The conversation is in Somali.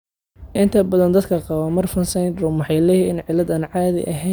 Inta badan dadka qaba Marfan syndrome waxay leeyihiin cillad aan caadi ahayn